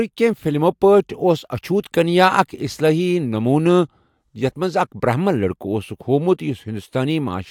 کینٛہہ فِلمو پٲٹھۍ اوس اچھوت کنیا اکھ اصلٲحی نموٗنہٕ یَتھ منٛز اکھ برہمن لڑکہٕ اوسُکھ ہووٚمُت یُس ہندوستٲنی معاشرَس